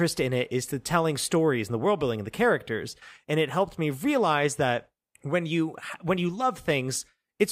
in it is the telling stories and the world building and the characters. And it helped me realize that when you when you love things, it's